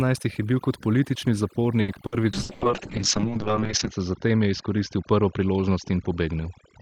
sedemnajstih je bil kot politični zapornik prvič zaprt in samo dva meseca zatem je izkoristil prvo priložnost in pobegnil.